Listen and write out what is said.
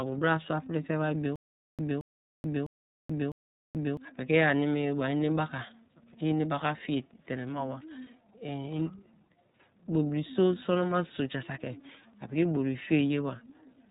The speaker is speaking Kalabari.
abo brasua aprite wai bio a piki ani ye ba, enebaka a piki ene baka fie telemaba bobri so sonoma so ja saki apiki bobri fie ye ba